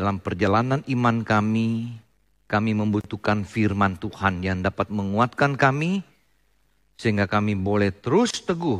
dalam perjalanan iman kami, kami membutuhkan firman Tuhan yang dapat menguatkan kami sehingga kami boleh terus teguh,